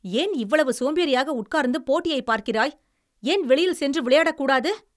ஏன் இவ்வளவு சோம்பேறியாக உட்கார்ந்து போட்டியை பார்க்கிறாய்? ஏன் வெளியில் சென்று விளையாடக்கூடாது?